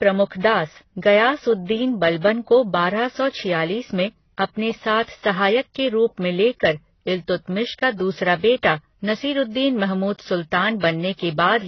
प्रमुख दास, गयास उद दीन बलबन को बारह सौ छियालीस में अपने साथ सहायक के रूप में ले कर इल्तुतमिश का दूसरा बेटा नसीरुद्दीन महमूद सुल्तान बनने के बाद